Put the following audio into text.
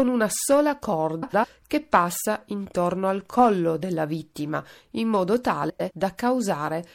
una sola corda che passa intorno al collo della vittima, in modo tale da causare